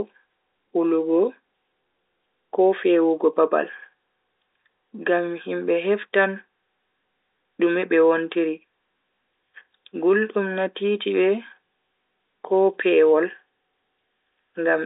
wulugo ko fewugo babal. ngam himbe heftan dume be wontiri, guldum na titi be ko pewol ngam